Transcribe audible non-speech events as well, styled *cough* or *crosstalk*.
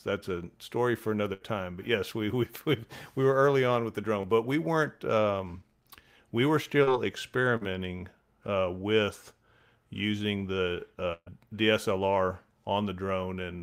that's a story for another time. But yes, we *laughs* we we, we were early on with the drone, but we weren't. Um, we were still experimenting uh, with using the uh, DSLR on the drone, and